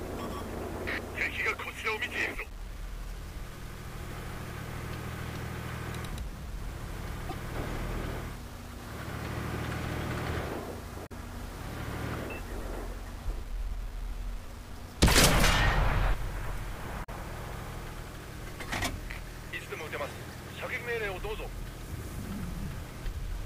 ても撃てます射撃命令をどうぞ